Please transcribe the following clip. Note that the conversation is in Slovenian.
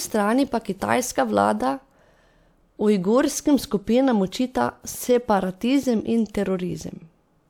strani pa kitajska vlada ujgurskim skupinam očita separatizem in terorizem.